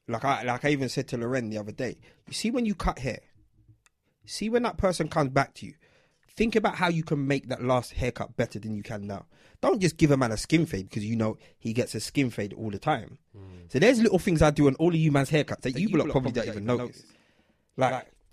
Like I like I even said to Loren the other day, you see when you cut hair, see when that person comes back to you, think about how you can make that last haircut better than you can now. Don't just give a man a skin fade because you know he gets a skin fade all the time. Mm. So there's little things I do on all of you man's haircuts that you block probably don't even notice. Like